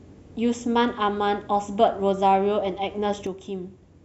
Yusman Aman Osbert Rozario and Agnes Joaquim